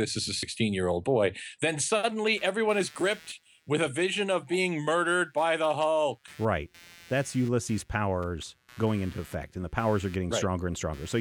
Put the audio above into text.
this as a 16 year old boy. Then suddenly everyone is gripped with a vision of being murdered by the Hulk. Right. That's Ulysses Powers going into effect, and the powers are getting right. stronger and stronger. So